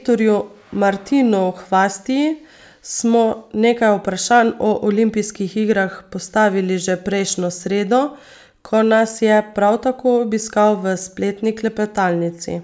Martinu Hvastiji smo nekaj vprašanj o olimpijskih igrah postavili že prejšnjo sredo, ko nas je prav tako obiskal v spletni klepetalnici.